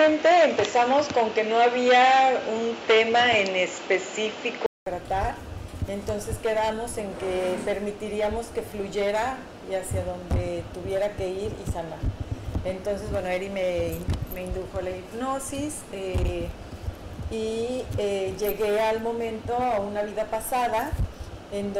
empezamos con que no había un tema en específico a tratar, entonces quedamos en que permitiríamos que fluyera y hacia donde tuviera que ir y sanar. Entonces, bueno, Eri me, indujo la hipnosis eh, y eh, llegué al momento, a una vida pasada, en